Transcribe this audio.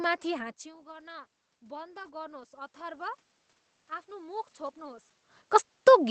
अरूमाथि हाच्छिउँ गर्न बन्द गर्नुहोस् अथर्भ। आफ्नो मुख छोप्नुहोस्। कस्तो